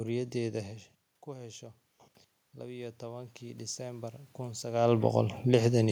xorriyaddeeda ku hesho lawa iyo tawankii kii December kun sagal boqol lixdan